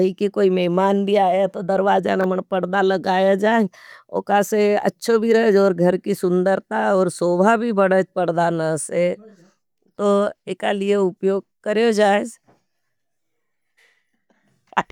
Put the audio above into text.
ताकि कोई मेहमान भी आया तो दरवाजा लमण परदा लगाया जाये उकसे अच्छों भी रहस। और घर की सुन्दर्ता, और सोभा भी बड़ाज पड़दा न से, तो एकाल ये उपयोग करेजाज, आई।